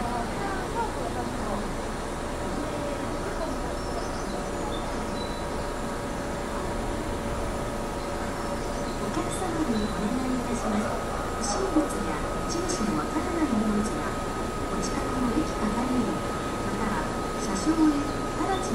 車両へ